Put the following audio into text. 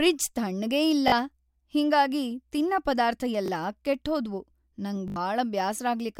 Fridge ಥಣ್ಣಗೇ ಇಲ್ಲಾ ಹಿಂಗಾಗಿ ತಿನ್ನ ಪದಾರ್ಥ್‌ ಯೆಲ್ಲಾ ಕೆಟ್ಹೋದ್ವು‌, ನಂಗ್‌ ಭಾಳ ಬ್ಯಾಸರಾಗ್ಲಿಗತ್ತದ.